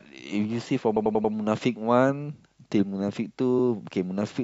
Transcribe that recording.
if you see from Munafik one till Munafik two K Munafik